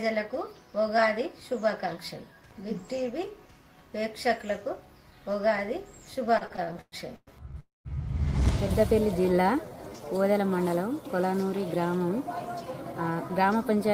ప్రజలకు ఉగాది శుభాకాంక్షలు big TV ప్రేక్షకులకు ఉగాది శుభాకాంక్షలు పెద్దపల్లి జిల్లా ఓదెల మండలం కొలానూరి గ్రామం గ్రామ పంచాయతీగా